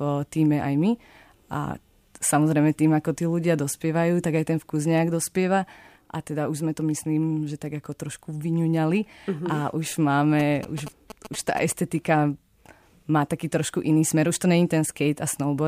v týme aj my a samozrejme tým, ako tí ľudia dospievajú, tak aj ten vkus nejak dospieva a teda už sme to myslím, že tak ako trošku vyňuňali uh-huh. a už máme, už, už tá estetika má taký trošku iný smer. Už to není ten skate a snowboard,